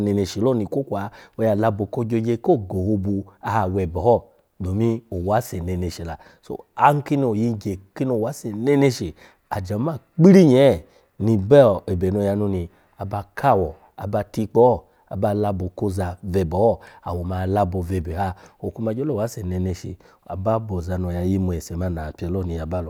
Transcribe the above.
neneshi loni kwokwa oya labo ko gyogyo ko gohobu awebe ho domin owase neneshi la so a-nkino oyingye nkino owase neneshi ajama kpiri nyee ni bo ebe no ya yanu ni aba kawo aba tikpe ho aba labo koza vebe ho, awo ma ya labo vebe ha, okuma gyolo wase neneshi babu oza no oya yimu ese mani no oya pye lo ni yaba lo.